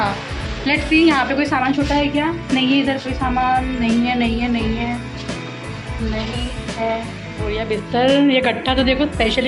हाँ let see यहाँ पे कोई सामान छोटा है क्या नहीं है इधर कोई सामान नहीं है नहीं है नहीं है नहीं है तो यह बिस्तर ये गट्ठा तो देखो स्पेशली